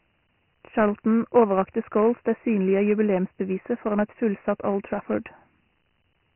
Charlton overrakte Scholes det synlige jubileumsbeviset foran et fullsatt Old Trafford.